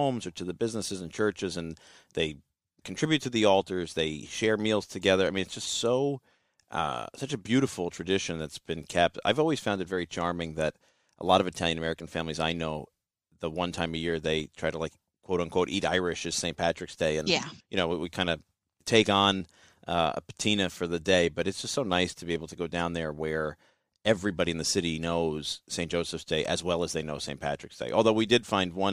homes or to the businesses and churches and they contribute to the altars, they share meals together. I mean, it's just so, uh, such a beautiful tradition that's been kept. I've always found it very charming that a lot of Italian American families I know, the one time a year they try to like quote unquote eat Irish is St. Patrick's Day. And, yeah. you know, we, we kind of take on uh, a patina for the day. But it's just so nice to be able to go down there where everybody in the city knows St. Joseph's Day as well as they know St. Patrick's Day. Although we did find one